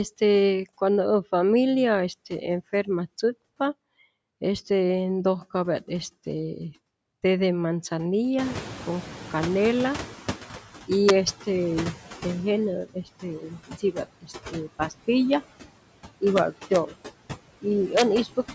Este cuando äj familia este enfermatzäkpa, este ntojkapya't este te de manzanilla con canela y este tejenä este ntzi'pa't este paastiya y wa'k tyonhu, y än ispäkpa't